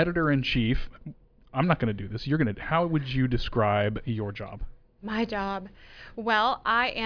editor in chief, I'm not going to do this. You're going to. How would you describe your job? My job. Well, I